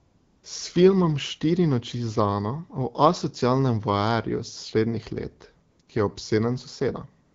S filmom Štiri noči z Ano o asocialnem voajerju srednjih let, ki je obseden s sosedo.